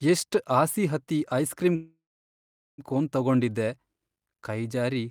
ಎಷ್ಟ್ ಆಸಿ ಹತ್ತಿ ಐಸ್ ಕ್ರೀಂ ಕೋನ್ ತೊಗೊಂಡಿದ್ದೆ, ಕೈ ಜಾರಿ